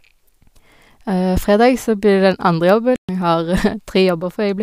Fredag så blir det den andre jobben, jeg har tre jobber for øyeblikket.